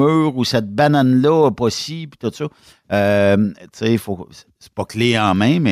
mûr, ou cette banane-là pas si, puis tout ça. Euh, tu sais, c'est pas clé en main, mais